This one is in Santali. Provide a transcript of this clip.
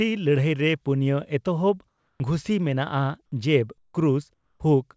ᱞᱟᱹᱲᱦᱟᱹᱭ ᱨᱮ ᱯᱩᱱᱭᱟᱹ ᱮᱛᱚᱦᱚᱵ ᱜᱷᱩᱥᱤ ᱢᱮᱱᱟᱜᱼᱟ ᱡᱮᱵᱽ, ᱠᱨᱩᱥ, ᱦᱩᱠ